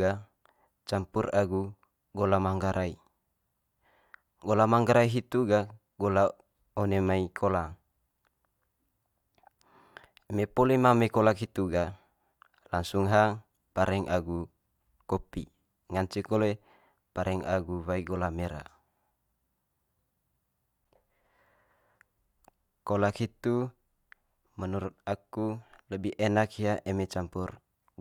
gah campur agu gola manggarai, gola manggarai hitu ga gola one mai kolang. Eme poli mame kolak hitu ga langsung hang pareng agu kopi, ngance kole pareng agu wae gola mera. Kolak hitu menurut aku lebi enak hia eme campur